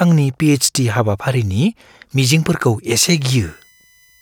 आंनि P. H. D. हाबाफारिनि मिजिंफोरखौ एसे गियो।